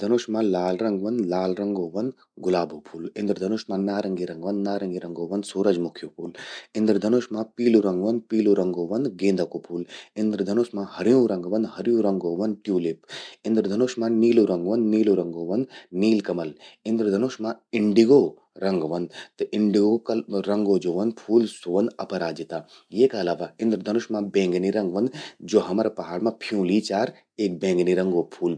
मां लाल रंग व्हंद, लाल रंगो व्हंद गुलाबो फूल। इंद्रधनुष मां नारंगि रंग व्हंद, नारंगी रंगो व्हंद सूरदमुख्यू फूल। इंद्रधनुष मां पीलू रंग व्हंद, पीला रंगो व्हंद गेदा कु फूल। इंद्रधनुष मां हर्यूं रंग व्हंद, हर्यां रंगों व्हंद ट्यूलिप कु फूल। इंद्रधनुष मां नीलु रंग व्हंद, नीला रंगो व्हंद नीलकमल। इंद्रधनुष मां इंडिगो रंग व्हंद, त इंडिगो रंगो ज्वो व्हंद स्वो व्हंद अपराजिता। ये का अलावा इंद्रधनुष मां बैंगनी रंग व्हंद, ज्वो हमारा पहाड़ मां फ्यूंली चार एक बैंगनी रंगो फूल